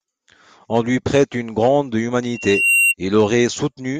On lui prête une grande Humanité, il aurait soutenu